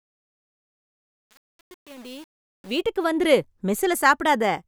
இன்னிக்கு கோழி பிரியாணி நான் சமைச்சுருக்கேன்டி... வீட்டுக்கு வந்துரு, மெஸ்ஸுல சாப்டாதே...